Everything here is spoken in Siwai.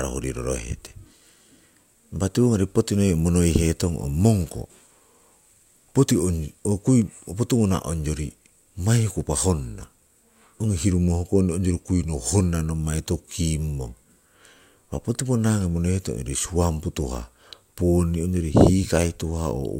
hurirorohetong. Impa tiwongori poti noi monoihetong ong mongko, poti ong ho kui potuwana ongyori maikupa honnah, onyori hiru mohko onyori kui honna nommai toku kimmong. Impa poti ponnangi monoihetong ongyori suwampu tuhah, ponni ong hikai tuhah, oo